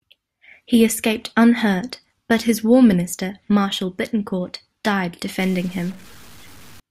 He escaped unhurt, but his war minister, Marshal Bittencourt, died defending him.